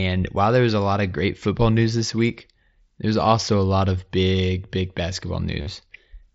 And while there was a lot of great football news this week, there's also a lot of big, big basketball news.